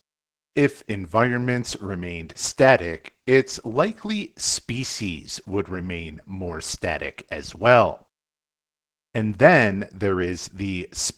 If environments remained static, it's likely species would remain more static as well. And then there is the